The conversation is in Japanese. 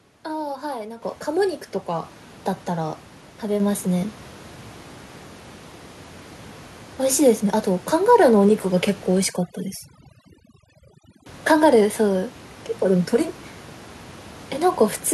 ああ、はい。なんか、鴨肉とかだったら食べますね。美味しいですね。あと、カンガルーのお肉が結構美味しかったです。カンガルー、そう。結構でも鶏、え、なんか普